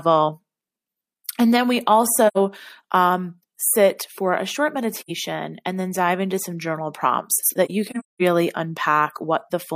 level. And then we also um, sit for a short meditation and then dive into some journal prompts so that you can really unpack what the full